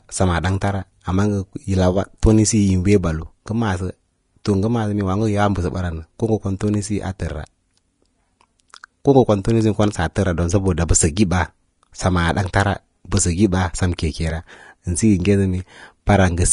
semaa dangya ra, amma lawa tonsesiyi yín wee balo ngə maꞌa’sə to ma ye ngə maꞌâsə ngə yawa bəsəba ra ko ngə kon tonesiyi ngaa tərra ko nga kon tonesiyi kon ɓaa tərra don bə səkꞌibs semaa dangta ra mbə sək iba sem keke ra ən siyo nə keẽ sə mee para ngə